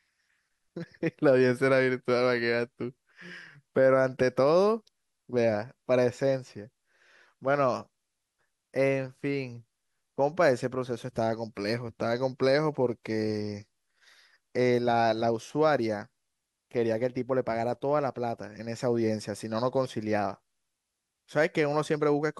La audiencia era virtual, para que veas tú. Pero ante todo, vea, presencia. Bueno, en fin, compa, ese proceso estaba complejo, estaba complejo porque eh, la, la usuaria quería que el tipo le pagara toda la plata en esa audiencia, si no, no conciliaba. ¿Sabes que uno siempre busca